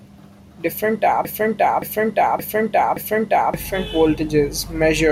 Different taps different voltages, measured